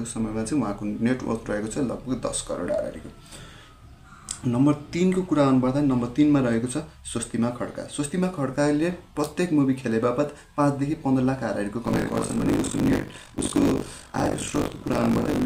समयमा चाहिँ उहाँको नेटवर्क रहेको छ लगभग दस करोड अगाडिको नम्बर तिनको कुरा अनुपर्दा नम्बर तिनमा रहेको छ स्वस्तिमा खड्का स्वस्तिमा खड्काले प्रत्येक मुभी खेले बापत पाँचदेखि पन्ध्र लाख हारेको कमाइ गर्छन् भने उसको नेट उसको आएको स्रोतको कुरा अनुपर्दा उसले